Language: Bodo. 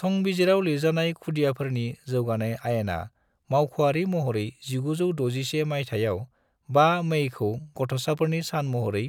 संबिजिराव लिरजानाय खुदियाफोरनि जौगानाय आयेना मावख'आरि महरै 1961 माइथायाव 5 मईखौ गथ'साफोरनि सान महरै